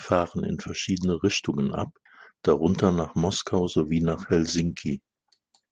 fahren in verschiedene Richtungen ab, darunter nach Moskau sowie nach Helsinki.